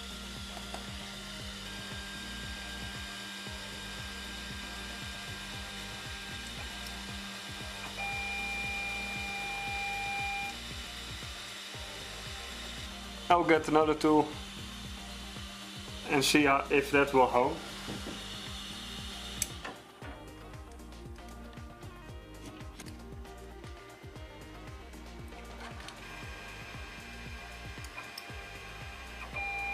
I'll get another two and see if that will hold.